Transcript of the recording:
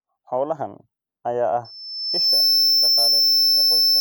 Xoolahan ayaa ah isha dhaqaale ee qoyska.